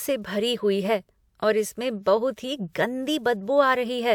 सी भरी हुई है और इसमें बहुत ही गंदी बदबू आ रही है।